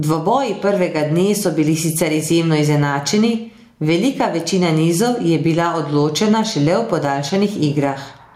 Dvoboji prvega dne so bili sicer izjemno izenačeni, velika večina nizov je bila odločena šele v podaljšanih igrah.